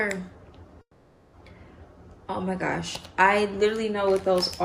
Oh my gosh, I literally know what those